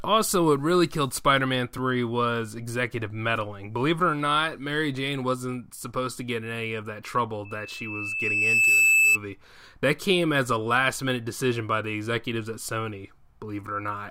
also, what really killed Spider Man 3 was executive meddling. Believe it or not, Mary Jane wasn't supposed to get in any of that trouble that she was getting into in that movie. That came as a last minute decision by the executives at Sony, believe it or not.